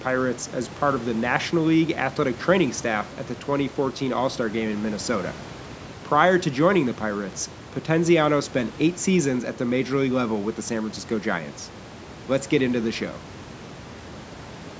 Pirates as part of the National League athletic training staff at the 2014 All Star game in Minnesota. Prior to joining the Pirates, Potenziano spent eight seasons at the major league level with the San Francisco Giants. Let's get into the show.